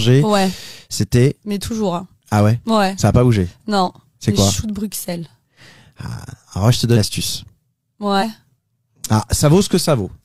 Ouais. C'était. Mais toujours. Hein. Ah ouais Ouais. Ça n'a pas bougé Non. C'est quoi Les choux de Bruxelles. Ah, alors je te donne astuce. Ouais. Ah, ça vaut ce que ça vaut.